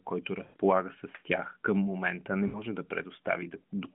който разполага с тях към момента, не може да предостави